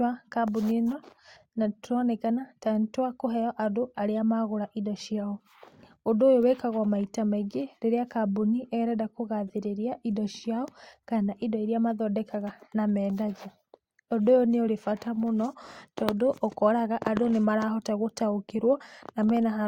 twa kambuni ĩno na nĩtũronekana tarĩ twakũheo andũ arĩa magũra indo ciao. Ũndũ ũyũ wĩkagwo maita maingĩ rĩrĩa kambuni ĩrenda kũgathĩrĩria indo ciao kana indo iria mathondekaga na mendagia. Ũndũ ũyũ nĩ ũrĩ bata mũno tondũ ũkoraga andũ nĩ marahota gũtaũkĩrwo na mena